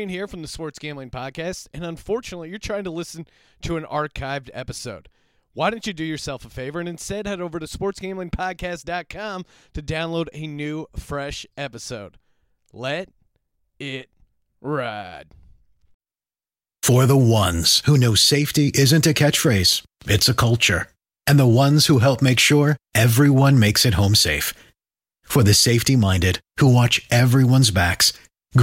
here from the Sports Gambling Podcast, and unfortunately, you're trying to listen to an archived episode. Why don't you do yourself a favor and instead head over to sportsgamblingpodcast.com to download a new, fresh episode? Let it ride. For the ones who know safety isn't a catchphrase, it's a culture, and the ones who help make sure everyone makes it home safe. For the safety minded who watch everyone's backs,